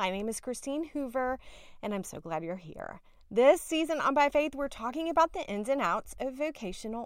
My name is Christine Hoover, and I'm so glad you're here. This season on By Faith, we're talking about the ins and outs of vocational